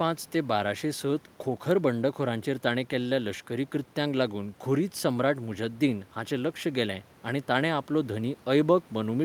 पांच ते बाराशे स त खोखर बंडखोरांचेर ताणें केल्ल्या लश्करी कृत्यांक लागून घुरीद सम्राट मुइझ अद दीन हाचें लक्ष गेलें आनी ताणें आपलो धनी ऐबक मनुमिट